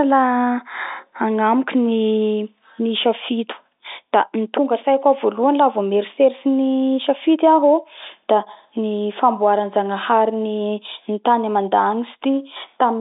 la agnamiko ny ny isa fito da ny tonga atsaiko ao voalohany la vo mieritseritsy ny isa fito iaho o da ny fanamboaranJanahary ny tany amandagnitsy